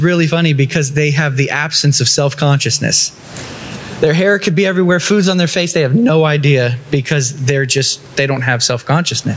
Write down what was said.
really funny because they have the absence of self consciousness. Their hair could be everywhere, food's on their face, they have no idea because they're just, they don't have self consciousness.